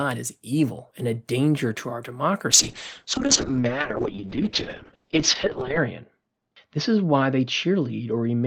is evil and a danger to our democracy, so it doesn't matter what you do to them. It's Hitlerian. This is why they cheerlead or